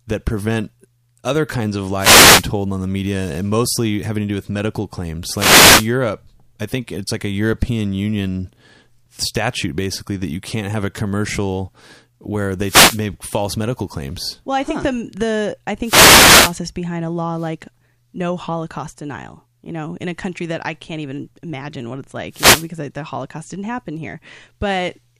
that prevent other kinds of lies being told on the media and mostly having to do with medical claims. Like in Europe, I think it's like a European Union statute basically that you can't have a commercial where they t- make false medical claims. Well, I think huh. the the I think the thought process behind a law like no Holocaust denial, you know, in a country that I can't even imagine what it's like, you know, because the Holocaust didn't happen here. But